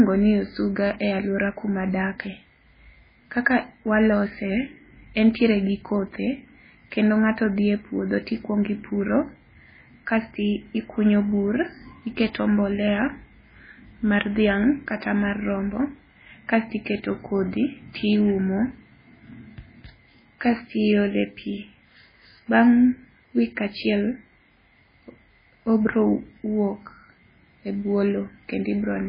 ni osuga e aluora kuma adakie. Kaka walose, entiere gi kothe kendo ng'ato dhi e puodho to ikuongo ipuro, kasto ikunyo bur, iketo mbolea mar dhiang' kata mar rombo kasto iketo kodhi, tiumo kasto iole pi. Bang' wik achiel, obiro wuok e bwo lowo kendo ibiro